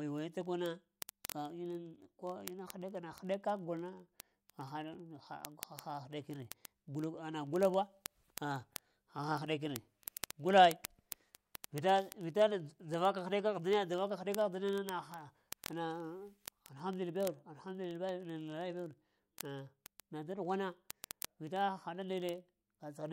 yiŋ ta kəna ko ma heka na na həɗela kak na, ha-ha-ha həɗe kin re, gul hana gula wa a haha həɗekin re, gula ai vita vita dzava ka həɗeka ahdəna, dzava ka həɗeka ahdiya, na gula buwa hana ŋ alhamdil bew r na da ɗughwan a vita haha la ndeɗe ka tsəha